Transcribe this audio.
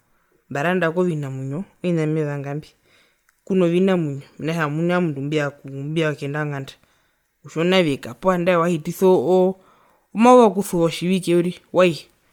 mbarandako vinamwinyo oovina mbimevanga mbi kuno vinamwinyo mena rokutja ami omuni owami omundu ngumbivanga okuyenda konganda kutja onaweka poo andae wahitisa oo o mauva wokusuva otjiveke uriri wai